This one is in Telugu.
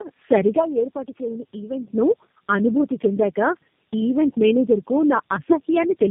సరిగా ఏర్పాటు చేయని ఈవెంట్ను అనుభూతి చెందాక ఈవెంట్ మేనేజర్కు నా అసహ్యాన్ని